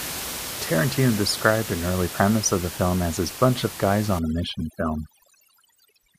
Tarantino described an early premise of the film as his "bunch-of-guys-on-a-mission" film.